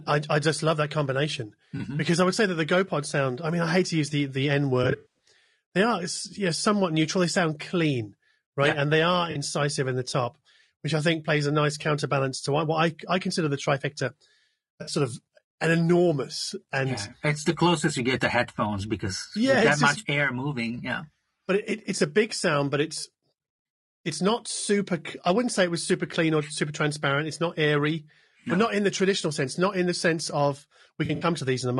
I, I just love that combination mm-hmm. because I would say that the GoPod sound. I mean, I hate to use the the N word, but they are yeah somewhat neutral. They sound clean, right? Yeah. And they are incisive in the top, which I think plays a nice counterbalance to what I I consider the trifecta sort of and enormous. And yeah, it's the closest you get to headphones because yeah, that much just, air moving. Yeah, but it, it's a big sound, but it's it's not super. I wouldn't say it was super clean or super transparent. It's not airy. No. But not in the traditional sense, not in the sense of we can come to these in a